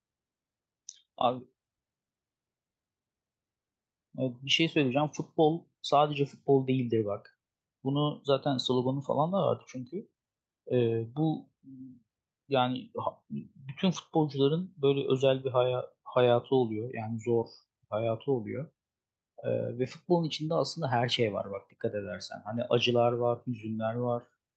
E, Bir şey söyleyeceğim. Futbol sadece futbol değildir bak. Bunu zaten sloganı falan da vardı çünkü. E, bu yani ha- bütün futbolcuların böyle özel bir haya- hayatı oluyor. Yani zor bir hayatı oluyor. E, ve futbolun içinde aslında her şey var bak dikkat edersen. Hani acılar var, hüzünler var,